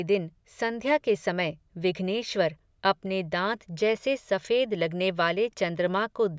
दिन, संध्या के समय, विघ्नेश्वर, अपने दांत जैसे सफ़ेद लगने वाले चन्द्रमा को